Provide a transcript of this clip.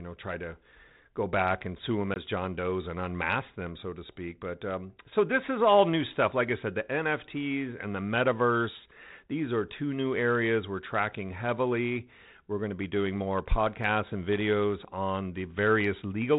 know, try to go back and sue them as John Doe's and unmask them, so to speak. But um, so this is all new stuff. Like I said, the NFTs and the metaverse, these are two new areas we're tracking heavily. We're going to be doing more podcasts and videos on the various legal